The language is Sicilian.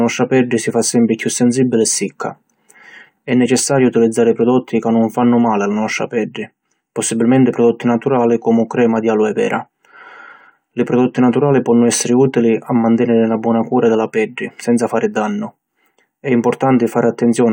nostra peddi si fa sempri cchiù sensìbili e sicca. È necessariu utilizzari prodotti ca nun fannu mali a la nostra peddi, possibilmenti prodotti naturali comu crema di Aloe vera. Li prodotti naturali ponnu èssiri ùtili a mantèniri na bona cura di la peddi senza fari dannu. È importanti fari attenzioni